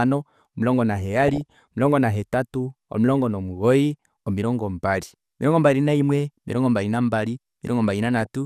omulongo naheyali omulongo nahetatu omulongo nomugoyi omilongo mbali omilongo mbali naimwe omilongo mbali nambali omilongo mbali nanhatu